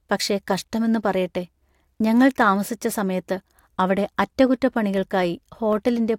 പക്ഷേ കഷ്ടം എന്നു പറയട്ടെ ഞങ്ങൾ താമസിച്ച സമയത്ത് അവിടെ അറ്റകുറ്റപ്പണികൾക്കായി ഹോട്ടലിന്‍റെ